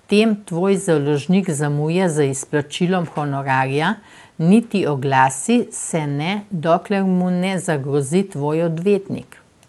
tvoj založnik zamuja z izplačilom honorarja, niti oglasi se ne, dokler mu ne zagrozi tvoj odvetnik.